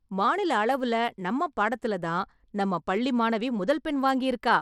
மாநில அளவுல நம்ம பாடத்திலதான் தான் நம்ம பள்ளி மாணவி முதல் மதிப்பெண் வாங்கியிருக்கா.